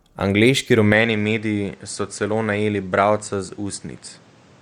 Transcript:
Angleški rumeni mediji so celo najeli bralca z ustnic.